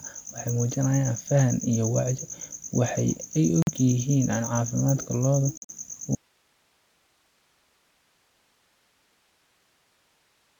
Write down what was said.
waxay muujinayaan faham iyo wacyi waxa ay og yihiin in caafimaadka lo’da uu